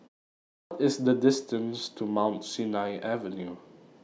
What IS The distance to Mount Sinai Avenue